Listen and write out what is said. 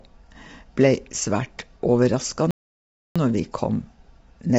ble svært overraska når vi kom